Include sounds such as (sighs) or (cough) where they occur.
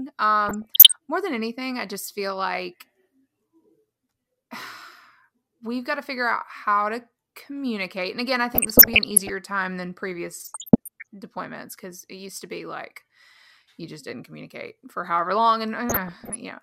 um more than anything, I just feel like (sighs) we've got to figure out how to communicate. And again, I think this will be an easier time than previous deployments because it used to be like you just didn't communicate for however long. And, uh, you know,